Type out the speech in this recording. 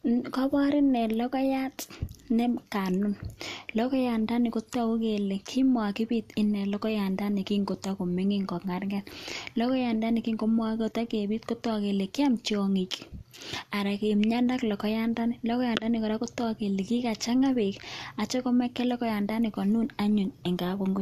Kopor inee logoyat ne kanun. Logoyandani kotogu kele kimokipiit ine logoyandani kingotagomingin, kong'arng'ar. Logoyandani king'omotogepiit kotok kele kiam tiong'ik. Ana kimian logoyandani. Logoyandani kotok kora kole kigachang'a beek, aitya komaken logoyandani konun anyun en kapungui.